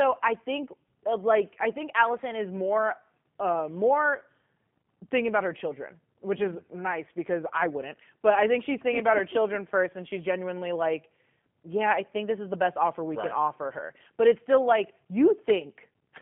I think, uh, like, I think Alicent is more, uh, more thinking about her children. Which is mm. nice because I wouldn't. But I think she's thinking about her children first, and she's genuinely like, yeah, I think this is the best offer we right. can offer her. But it's still like, you think